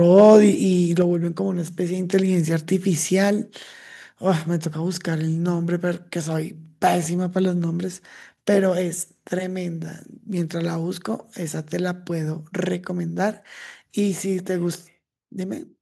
robot y, y lo vuelven como una especie de inteligencia artificial. Ah, me toca buscar el nombre porque soy pésima para los nombres, pero es tremenda. Mientras la busco, esa te la puedo recomendar. Y si te gusta, dime.